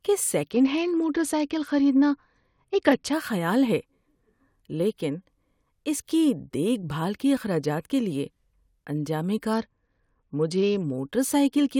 کہ second hand motorcycle خریدنا ایک اچھا خیال ہے، لیکن اس کی دیکھ بھال کے اخراجات کے لیے انجام کار مجھے موٹر سائیکل کی